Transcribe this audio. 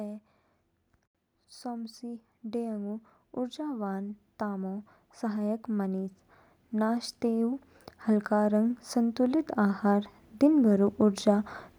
ऐ सौमसि डेयाङगु ऊर्जावान तामौ सहायक मानिच। नाश्ते ऊ हल्का रंग संतुलित आहार दिनभरो ऊर्जा